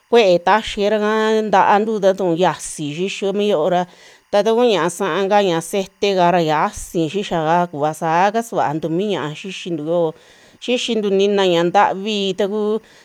kuee taxiraka taantu tatuu xiasi xixio mi yo'ora, ta taku ñaa sa'aka, ñaa ceteka ra yiasi xixiaka kuva saa kasuantu mi ña'a xixintu yoo, xixintu nina ñaa ntavii takuu